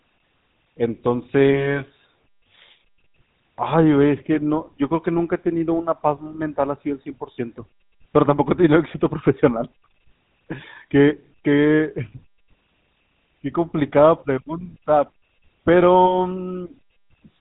Entonces... Ay, güey, es que no, yo creo que nunca he tenido una paz mental así del cien por ciento. pero tampoco he tenido éxito profesional. Qué, qué, qué complicada pregunta, pero, mm, s-